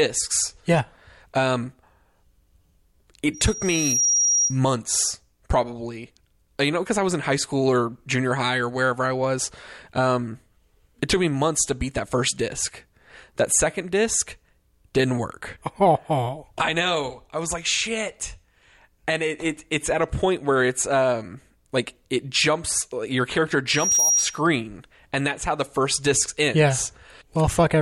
discs. Yeah. Um, it took me months, probably, you know, because I was in high school or junior high or wherever I was. Um, it took me months to beat that first disc. That second disc didn't work. Oh. I know. I was like, shit. And it, it it's at a point where it's um like it jumps your character jumps off screen and that's how the first disc ends. Yeah. Well, fuck